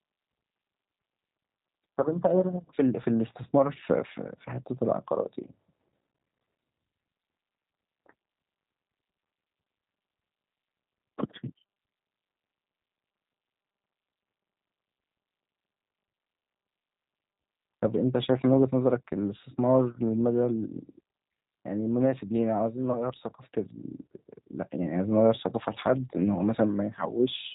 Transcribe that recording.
طب انت ايه رأيك في ال... في الاستثمار في في في حتة العقارات يعني طب انت شايف من وجهة نظرك الاستثمار المدى يعني مناسب لينا عاوزين نغير ثقافة ال... لا يعني عايزين نغير ثقافة لحد إن هو مثلا ما يحوش